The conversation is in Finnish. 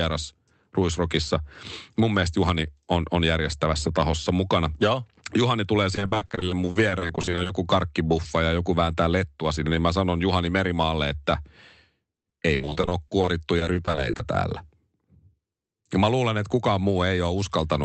VIP-vieras Ruisrokissa. Mun mielestä Juhani on, on järjestävässä tahossa mukana. Joo. Juhani tulee siihen backerille mun viereen, kun siinä on joku karkkibuffa ja joku vääntää lettua sinne, niin mä sanon Juhani Merimaalle, että ei muuten ole kuorittuja rypäleitä täällä. Ja mä luulen, että kukaan muu ei ole uskaltanut